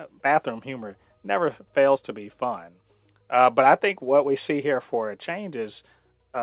bathroom humor never fails to be fun. Uh, but I think what we see here for a change is